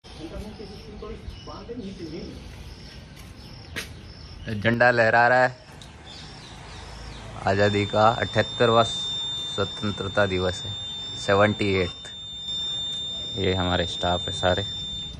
झंडा लहरा रहा है आज़ादी का अठहत्तरवा स्वतंत्रता दिवस है सेवेंटी एट ये हमारे स्टाफ है सारे